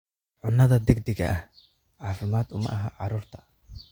Cunnada degdega ah caafimaad uma aha carruurta.